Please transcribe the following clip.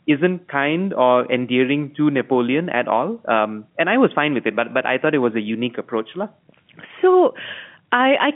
isn't kind or endearing to Napoleon at all. Um, and I was fine with it, but but I thought it was a unique approach, lah. So. I, I